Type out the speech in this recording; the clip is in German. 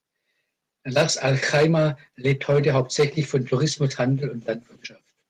Ra’s al-Chaima lebt heute hauptsächlich von Tourismus, Handel und Landwirtschaft.